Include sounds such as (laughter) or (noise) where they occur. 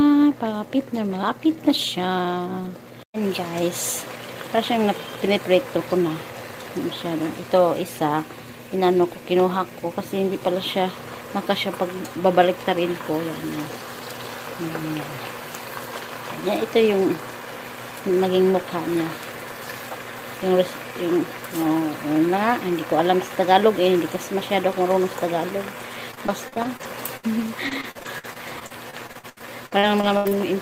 Palapit na, malapit na siya. And guys, parang siyang piniprito ko na. Masyadong. Ito, isa inano ko, kinuha ko kasi hindi pala siya makasya pag babalik rin ko. Yan. Yan. Yan. Ito yung naging mukha niya. Yung, yung, oh, yun na, hindi ko alam sa Tagalog eh, hindi kasi masyado akong marunong sa Tagalog. Basta. (laughs) Parang naman maintindihan